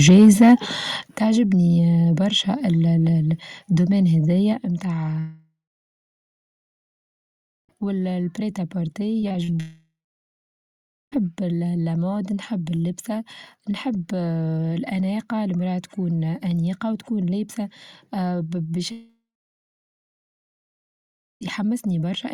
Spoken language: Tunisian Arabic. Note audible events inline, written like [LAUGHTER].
چاهزة تعچبني برشا [HESITATION] هذايا نتاع والبريتا بورتيه يعجبني نحب الموضة نحب اللبسة نحب الأناقة المرا تكون أنيقة وتكون لابسة بشكل يحمسني برشا